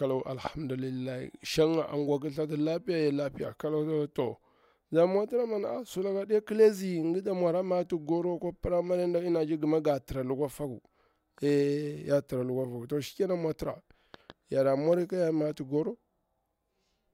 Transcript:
lapiya kalaw, to sula ka aɗe kli a nzi mwara mati goro akwa primary to shikenan mwa tira, yara, mwari ka yar mati goro,